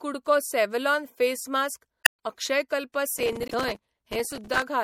कु़डको Savlon face mask, Akshayakalpa सेंद्रीय धंय हें सुध्दां घाल.